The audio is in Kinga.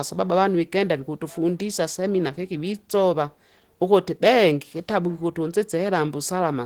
kwasababu avanu vigenda vihutufundisa semina hihi vitsova, uhuti benki hitabu huhutunzitsa mbu salama